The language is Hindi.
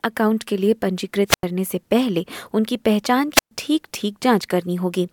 अकाउंट के लिए पंजीकृत करने से पहले उनकी पहचान ठीक ठीक जाँच करनी होगी